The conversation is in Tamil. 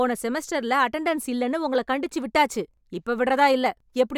போன செமஸ்டர்ல அட்டெண்டன்ஸ் இல்லன்னு உங்கள கண்டிச்சு விட்டாச்சு, இப்ப விட்றதா இல்ல. எப்படி